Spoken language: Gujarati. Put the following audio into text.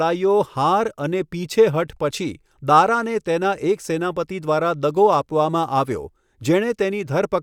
લડાઈઓ, હાર અને પીછેહઠ પછી, દારાને તેના એક સેનાપતિ દ્વારા દગો આપવામાં આવ્યો, જેણે તેની ધરપકડ